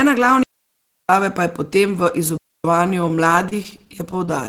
Ena glavnih države pa je potem v izobraževanju mladih, je poudaril.